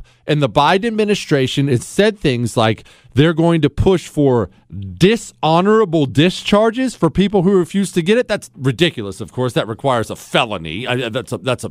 And the Biden administration has said things like they're going to push for dishonorable discharges for people who refuse to get it. That's ridiculous, of course. That requires a felony. I, that's, that's